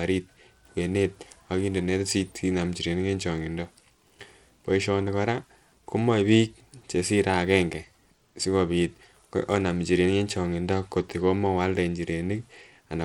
barit kwenet akinde netit sinam njirenik en chongindo. Boisioni komoe biik chesire agenge sikobit onam njirenik en chongindo ngot komoe oalde njirenik anan